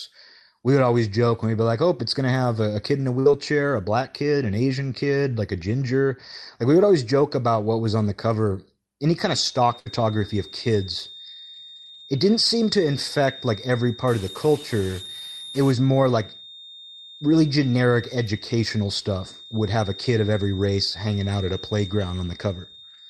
we would always joke when we'd be like, oh, it's going to have a, a, kid in a wheelchair, a black kid, an Asian kid, like a ginger. Like we would always joke about what was on the cover, any kind of stock photography of kids. It didn't seem to infect like every part of the culture. It was more like really generic educational stuff would have a kid of every race hanging out at a playground on the cover